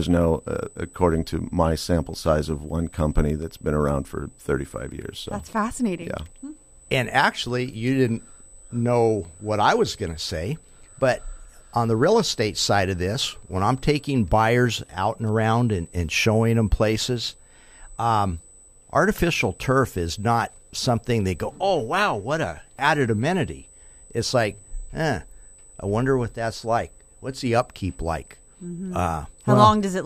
Fresno, uh, according to my sample size of one company that's been around for 35 years. So, that's fascinating. Yeah. Hmm. And actually, you didn't know what I was going to say, but on the real estate side of this, when I'm taking buyers out and around and, and showing them places, um, artificial turf is not something they go, oh, wow, what a added amenity. It's like, eh, I wonder what that's like. What's the upkeep like? Mm-hmm. Uh, how well, long does it